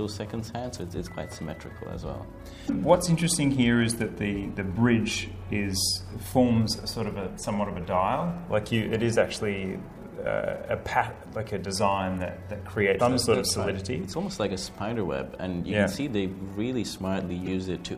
seconds hand, so it's, it's quite symmetrical as well. And what's interesting here is that the, the bridge is forms sort of a somewhat of a dial. Like you, it is actually uh, a pat, like a design that, that creates some sort of solidity. Right. It's almost like a spider web, and you yeah. can see they really smartly use it to